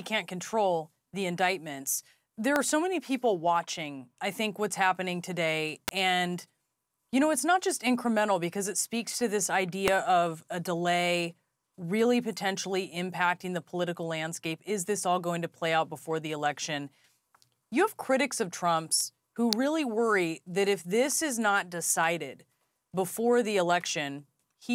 can't control the indictments. There are so many people watching, I think, what's happening today. And, you know, it's not just incremental because it speaks to this idea of a delay really potentially impacting the political landscape. Is this all going to play out before the election? You have critics of Trump's who really worry that if this is not decided before the election, he